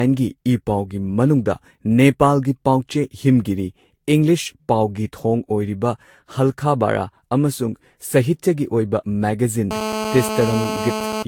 ꯑꯣꯟꯂꯥꯏꯟꯒꯤ ꯏ ꯄꯥꯎꯒꯤ ꯃꯅꯨꯡꯗ ꯅꯦꯄꯥꯜꯒꯤ ꯄꯥꯎ ꯆꯦ ꯍꯤꯝꯒꯤꯔꯤ, ꯏꯪꯂꯤꯁ ꯄꯥꯎꯒꯤ ꯊꯣꯡ ꯑꯣꯏꯔꯤꯕ ꯍꯥꯜꯈꯕꯔ ꯑꯃꯁꯨꯡ ꯁꯥꯍꯤꯇ꯭ꯌꯒꯤ ꯑꯣꯏꯕ ꯃꯦꯒꯥꯖꯤꯟ ꯇꯤꯁ꯭ꯇꯥꯔꯪꯒꯤꯠ